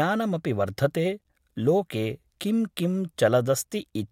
ज्ञानमपि वर्धते लोके किं किं चलदस्ति